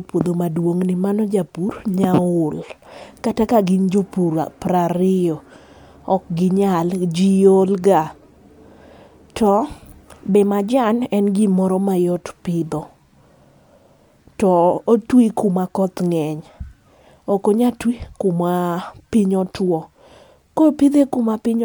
puodho ma duong ni mano japur nya ol. Kata ka gin jopur piero ariyo ok gi nyal, ji ol ga. To be majan en gi moro ma yot pidho to otwi kuma koth ng'eny ok onyal twi kuma piny otwo. ka opidhe kuma piny